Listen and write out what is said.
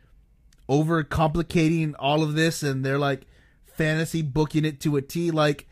over complicating all of this and they're like fantasy booking it to a T. Like